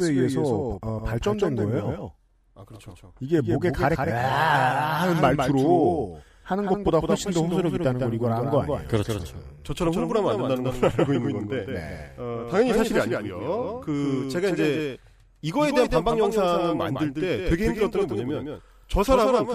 학습에 의해서 바, 어, 발전된 거예요. 아, 그렇죠. 이게 목에 가래, 아, 하는 말투로 하는 것보다 훨씬 더 호소력 있다는 걸 이걸 안 거 아니에요. 그렇죠. 지금. 저처럼 흥분하면 안 된다는 걸 알고 있는 건데. 네. 어, 당연히 사실이 아니고요. 음. 그, 제가 이제 이거에 대한 반박 영상을 만들 때 되게 힘들었던 게 뭐냐면 저 사람은